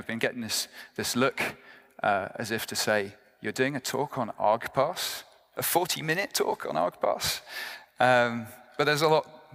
been getting this, this look uh, as if to say, you're doing a talk on argparse? a 40 minute talk on argparse. Um, but there's a lot